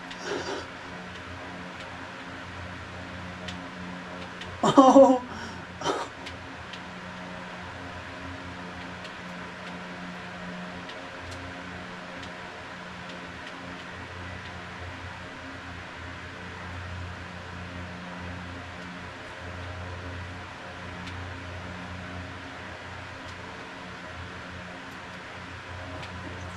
oh!